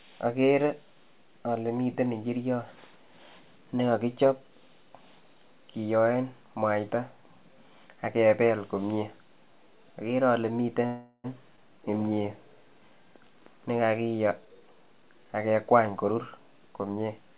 agere ale miten injiriat nekakichaap kiyoen mwaita agebeel komyei agere ale miten kimyeet ne kakiyoo age kwaany korir komyei,